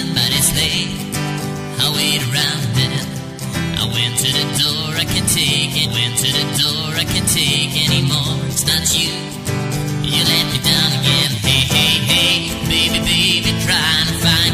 but it's late. I wait around then, I went to the door. I can take anymore. It's not you. You let me down again. Hey, hey, hey, baby, baby, try and find.